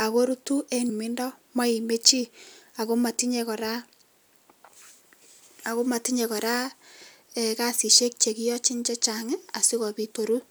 ago rutun en nyumnyumindo maime chi ago matinye goragasisyek chechang asi kopit